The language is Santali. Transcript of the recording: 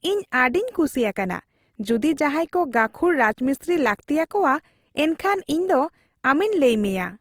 ᱤᱧ ᱟᱹᱰᱤᱧ ᱠᱩᱥᱤ ᱟᱠᱟᱱᱟ ᱾ ᱡᱩᱫᱤ ᱡᱟᱦᱟᱸᱭ ᱠᱚ ᱜᱟᱹᱠᱷᱩᱲ ᱨᱟᱡᱢᱤᱥᱛᱨᱤ ᱞᱟᱹᱠᱛᱤ ᱟᱠᱚᱣᱟ, ᱮᱱᱠᱷᱟᱱ ᱤᱧᱫᱚ ᱟᱢᱤᱧ ᱞᱟᱹᱭ ᱢᱮᱭᱟ ᱾